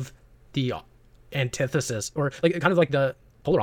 of the antithesis, or like kind of like the polar